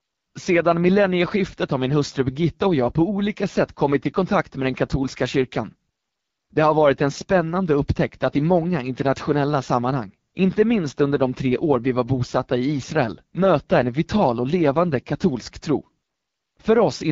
Sedan millennieskiftet har min hustru Birgitta och jag på olika sätt kommit i kontakt med den katolska kyrkan. Det har varit en spännande upptäckt att i många internationella sammanhang, inte minst under de tre år vi var bosatta i Israel, möta en vital och levande katolsk tro. För oss